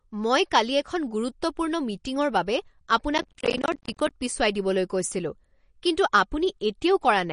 মই কালি এখন গুৰুত্বপূৰ্ণ মিটিঙৰ বাবে আপোনাক ট্ৰেইনৰ টিকট পিছুৱাই দিবলৈ কৈছিলো কিন্তু আপুনি এতিয়াও কৰা